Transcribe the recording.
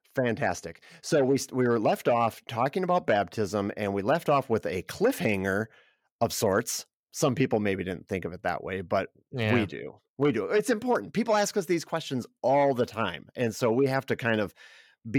Fantastic. So we, we were left off talking about baptism and we left off with a cliffhanger of sorts some people maybe didn't think of it that way, but yeah. we do. We do. It's important. People ask us these questions all the time. And so we have to kind of be